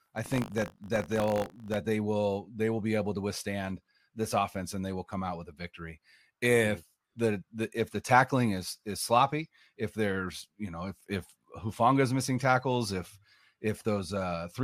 I think that that they'll that they will they will be able to withstand this offense and they will come out with a victory. Mm-hmm. If the, the if the tackling is is sloppy, if there's, you know, if if Hufanga's missing tackles, if if those uh, three